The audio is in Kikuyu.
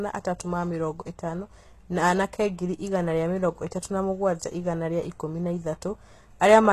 atatu ma mĩrongo ĩtano na anake ngiri igana rĩa mĩrongo ĩtatũ na mũgwanja igana ria ikũmi na ithatũ arĩa